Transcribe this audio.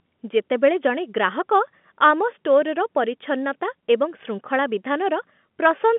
ଯେତେବେଳେ ଜଣେ ଗ୍ରାହକ ଆମ ଷ୍ଟୋର୍‌‌ର ପରିଚ୍ଛନ୍ନତା ଏବଂ ଶୃଙ୍ଖଳା ବିଧାନର ପ୍ରଶଂସା